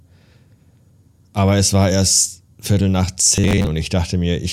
Aber es war erst Viertel nach zehn und ich dachte mir, ich